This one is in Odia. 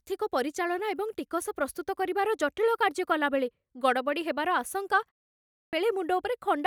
ଆର୍ଥିକ ପରିଚାଳନା ଏବଂ ଟିକସ ପ୍ରସ୍ତୁତ କରିବାର ଜଟିଳ କାର୍ଯ୍ୟ କଲାବେଳେ ଗଡ଼ବଡ଼ି ହେବାର ଆଶଙ୍କା ସବୁବେଳେ ମୁଣ୍ଡ ଉପରେ ଖଣ୍ଡା